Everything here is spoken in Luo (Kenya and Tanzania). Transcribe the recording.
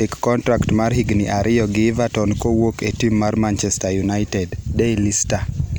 kontrak mar higni ariyo gi Everton kowuok e tim mar Manchester United (Daily Star).